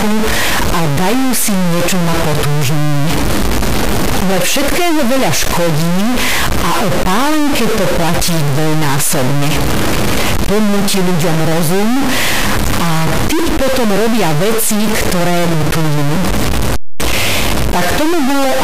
a dajú si niečo na potúženie. Ale všetkého veľa škodí a o pálenke to platí dvojnásobne. Pomúti ľuďom rozum a tí potom robia veci, ktoré ľutujú. Tak tomu bolo